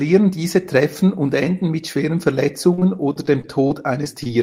diese Treffen und enden mit schweren Verletzungen oder dem Tod eines